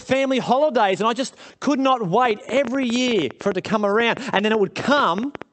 family holidays, and I just could not wait every year for it to come around. And then it would come,